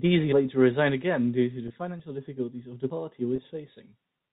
Deasy later resigned again due to the financial difficulties of the party was facing.